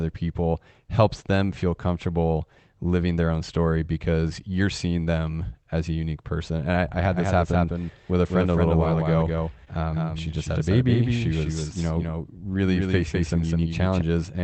other people helps them feel comfortable living their own story because you're seeing them as a unique person. And I, I had this happen with a friend a little while ago. Um, she just had a baby. She was, you know, really facing some unique challenges.